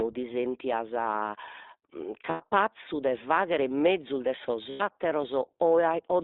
ti sentias capazze de fagher mezus de sos atteros o o